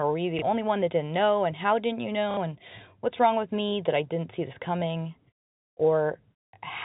Or were you the only one that didn't know? And how didn't you know? And what's wrong with me that I didn't see this coming? Or how